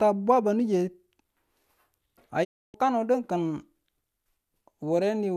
bwaa banunge ayi kano di kin wure niwu